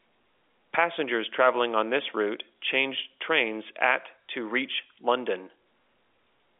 Passengers travelling on this route changed trains at to reach London.